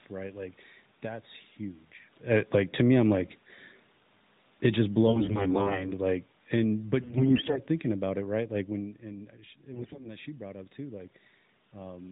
right? Like that's huge. Uh, like to me, I'm like, it just blows my mind. Like, and but when you start thinking about it, right? Like when and it was something that she brought up too. Like, um,